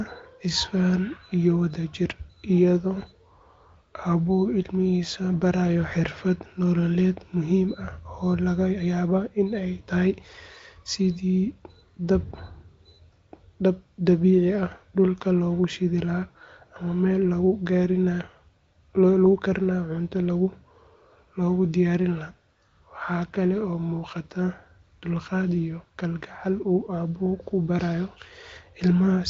isfahan iyo wadajir, iyadoo aabuhu ilmihiisa barayo xirfad nololeed muhiim ah oo laga yaabo in ay tahay sidii dab dabiici ah dhulka loogu shidi lahaa ama meel lagu karinayo cunto loogu diyaarin lahaa. Waxa kale oo muuqata dulqaad iyo kalgacal uu aabuhu ku barayo ilmaha